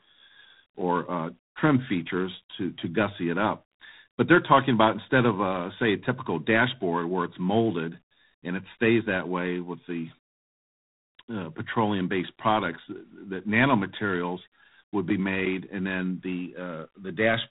or uh, trim features to to gussy it up. But they're talking about instead of, uh, say, a typical dashboard where it's molded and it stays that way with the uh, petroleum based products, uh, that nanomaterials would be made. And then the, uh, the dashboard,